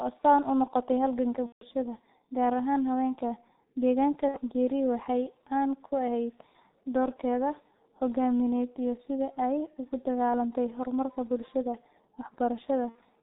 astaan u noqotay halganka bulshada, gaar ahaan haweenka, deegaankaas. Njeri waxay caan ku ahayd doorkeeda hoggaamineed iyo sida ay ugu dagaallantay horumarka bulshada, waxbarashada,